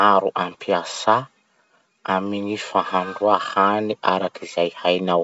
maro ampiasà amy gny fandrahoa hany araky zay hainao.